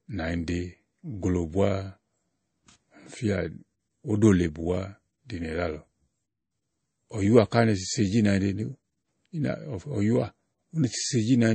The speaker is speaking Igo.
nànyiɖe gloò bùà fíà òdòle bùwà màa ɔmi fíà ɖáàlɔ. Ɔ̀yùà kà nesese èJìJì nànyiɖe ɖí